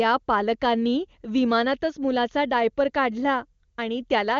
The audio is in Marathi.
त्या पालकांनी विमानातच मुलाचा डायपर काढला आणि त्याला